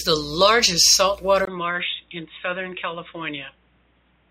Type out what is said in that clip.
the largest salt water marsh in Southern California.